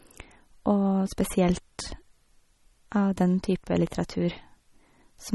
Og spesielt av den type litteratur, som